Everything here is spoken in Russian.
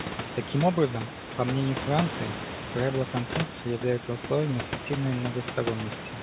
Таким образом, по мнению Франции, правило консенсуса является условием эффективной многосторонности.